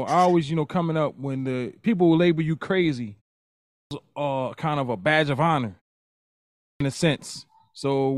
I always, you know, coming up when the people will label you crazy, uh kind of a badge of honor, In a sense, so